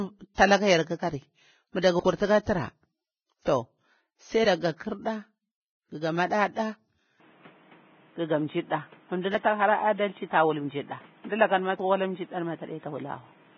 talaka yar ƙakari mah dag kurti ka trah. Toh sai daga karɗa guga madadah guga njirdah mah ndana ta hara adaci ta wul njir dah, ndilakan mah wala njir ma tidita wulawa.